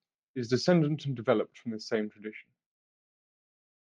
is descendent and developed from this same tradation.